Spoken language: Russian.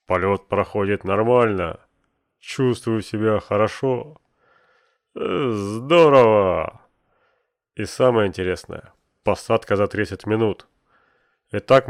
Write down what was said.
Полет проходит нормально. Чувствую себя хорошо. Э, здорово! И самое интересное, посадка за 30 минут. И так